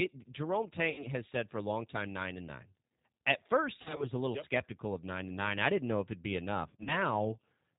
Jerome Tang has said for a long time nine and nine. At first, I was a little yep. skeptical of nine and nine. I didn't know if it'd be enough. Now,